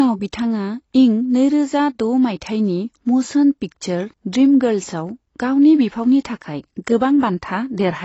उनाव बिथाङा इं नैरोजा द' माइथायनि म'श'न पिक्चार ड्रीमगार्ल्सआव गावनि बिफावनि थाखाय गोबां बान्था देरहायो।